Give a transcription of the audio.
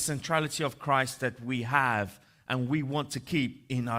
centrality of Christ that we have and we want to keep in our